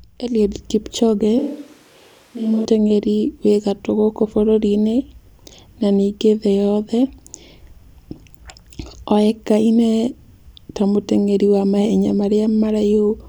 Eliud Kipchoge nĩ muteng'eri wĩ gatũ gũkũ bũrũri-inĩ, na ningĩ thĩ yothe. Oĩkaine ta mũteng'eri wa mahenya marĩa maraihu